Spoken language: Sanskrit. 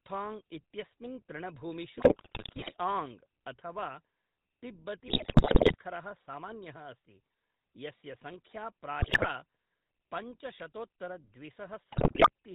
चाङ्गथाङ्ग् इत्यस्मिन् तृणभूमिषु किआङ्ग् अथवा तिब्बती वन्यखरः सामान्यः अस्ति, यस्य संख्या प्रायः पञ्च शतोत्तर द्विसहस्र व्यक्तिः